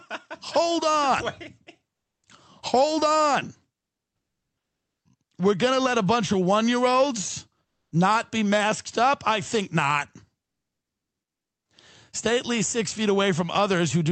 Hold on. Wait. Hold on. We're going to let a bunch of one year olds not be masked up? I think not. Stay at least six feet away from others who do